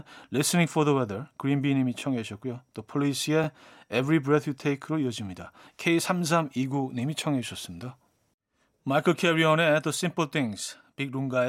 Listening for the Weather 그린비님이 청해 주셨고요. 또 폴리스의 Every Breath You Take로 이어집니다. K3329님이 청해 주셨습니다. 마이클 캐리온의 The Simple Things, 빅 룽가의